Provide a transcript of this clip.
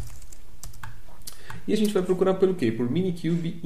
E a gente vai procurar pelo quê? Por Minikube